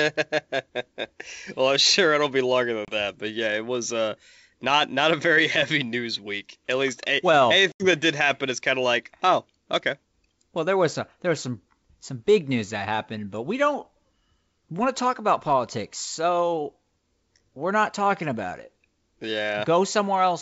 well, I'm sure it'll be longer than that, but yeah, it was uh, not not a very heavy news week. At least, a- well, anything that did happen is kind of like, oh, okay. Well, there was a, there was some some big news that happened, but we don't want to talk about politics, so we're not talking about it. Yeah, go somewhere else